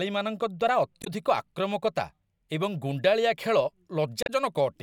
ଖେଳାଳିମାନଙ୍କ ଦ୍ୱାରା ଅତ୍ୟଧିକ ଆକ୍ରାମକତା ଏବଂ ଗୁଣ୍ଡାଳିଆ ଖେଳ ଲଜ୍ଜାଜନକ ଅଟେ।